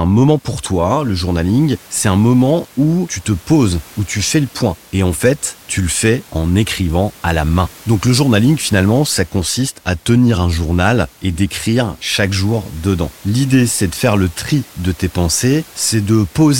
moment pour toi, le journaling, c'est un moment où tu te poses, où tu fais le point. Et en fait, tu le fais en écrivant à la main. Donc le journaling, finalement, ça consiste à tenir un journal et d'écrire chaque jour dedans. L'idée, c'est de faire le tri de tes pensées, c'est de poser